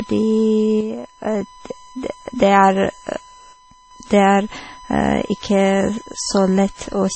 Fordi det det det er det er ikke s så lett å